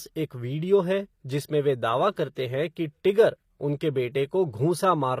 एक वीडियो है जिसमें वे दावा करते हैं कि "टिगर" उनके बेटे को घूंसा मार